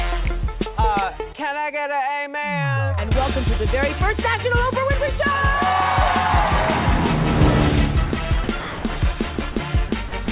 I get an amen? And welcome to the very first National Oprah Winfrey Show!